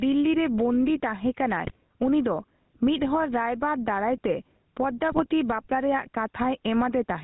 ᱫᱤᱞᱞᱤᱨᱮ ᱵᱚᱱᱫᱤ ᱛᱟᱸᱦᱮ ᱠᱟᱱᱟᱭ, ᱩᱱᱤ ᱫᱚ ᱢᱤᱫᱦᱚᱲ ᱨᱟᱭᱵᱟᱨ ᱫᱟᱨᱟᱭᱛᱮ ᱯᱚᱫᱢᱟᱵᱚᱛᱤ ᱵᱟᱯᱞᱟ ᱨᱮᱭᱟᱜ ᱠᱟᱛᱷᱟᱭ ᱮᱢᱟ ᱫᱮ ᱛᱟᱸᱦᱮ